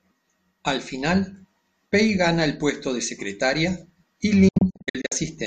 Al final Pei gana el puesto de secretaria y Lin el de asistente.